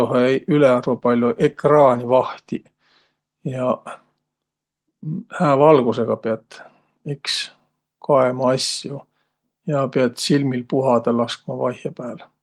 tohe-eiq ülearvo pall'o ekraani vahtiq. Ja hää valgusõga piät iks kaema asjo ja piät silmil puhadaq laskma vaihõpääl,